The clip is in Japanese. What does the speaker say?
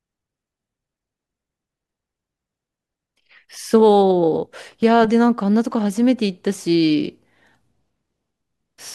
そう。いやー、で、なんかあんなとこ初めて行ったし、